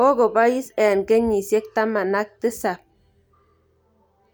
Koko pois eng' kenyisyek taman ak tisap.